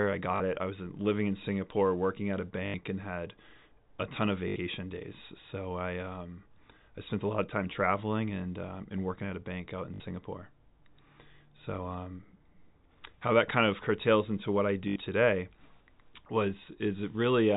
I got it. I was living in Singapore, working at a bank, and had a ton of vacation days. So I um, I spent a lot of time traveling and um, and working at a bank out in Singapore. So um, how that kind of curtails into what I do today was is really